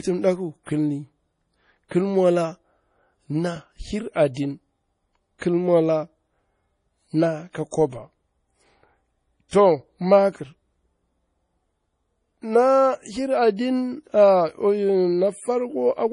wutini mɗaku kilni, kil mwala na hir adin, kil mwala naka kwaba to makir, na hir adin ah na farko